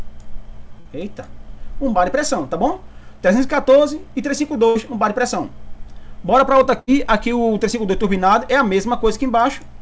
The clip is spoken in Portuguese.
Eita, um bar de pressão, tá bom? 314 e 352, um bar de pressão. Bora para outra aqui, aqui o 352 turbinado, é a mesma coisa que embaixo.